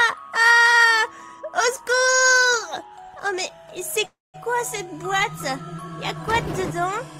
Ah Au secours Oh, mais c'est quoi cette boîte Y'a quoi dedans